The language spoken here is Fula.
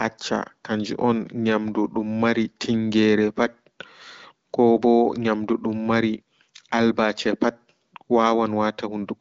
hacca kanju on nyamdu dum mari tingere pat koɓo nyamdu dum mari alɓace pat.